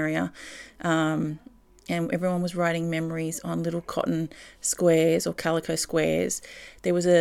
area um, and everyone was writing memories on little cotton squares or calico squares. There was